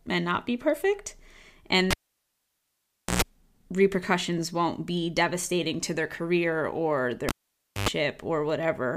and not be perfect, and repercussions won't be devastating to their career or their relationship or whatever.